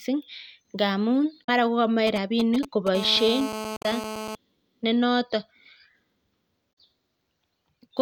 ngamun mara kokomoe rabinik koboishen nenoton. ko